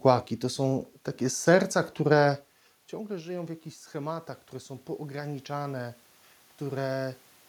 bukłaki to są takie serca, które ciągle żyją w jakichś schematach, które są poograniczane, które